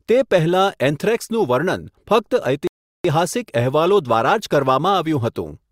તે પહેલાં એન્થ્રેક્સનું વર્ણન ફક્ત ઐતિહાસિક અહેવાલો દ્વારા જ કરવામાં આવ્યું હતું.